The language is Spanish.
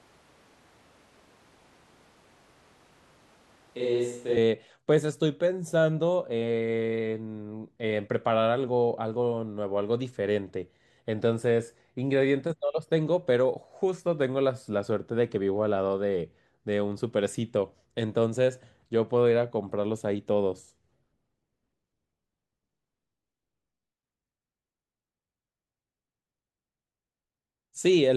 Este, pues estoy pensando en, en preparar algo, algo nuevo, algo diferente. Entonces, ingredientes no los tengo, pero justo tengo la, la suerte de que vivo al lado de, de un supercito. Entonces, yo puedo ir a comprarlos ahí todos. Sí, el